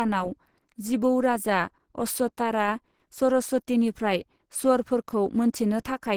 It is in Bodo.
पुराणआव जिबौ राजा अश्वतारा सरस्वतीनिफ्राय स्वरफोरखौ मोनथिनो थाखाय